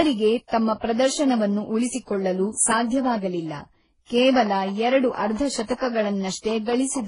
ಅವರಿಗೆ ತಮ್ಮ ಪ್ರದರ್ಶನವನ್ನು ಉಳಿಸಿಕೊಳ್ಳಲು ಸಾಧ್ಯವಾಗಲಿಲ್ಲ, ಕೇವಲ ಎರಡು ಅರ್ಧಶತಕಗಳನ್ನಷ್ಟೇ ಗಳಿಸಿದರು.